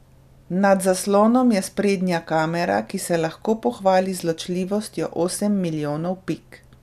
Nad zaslonom je sprednja kamera, ki se lahko pohvali z ločljivostjo osem milijonov pik.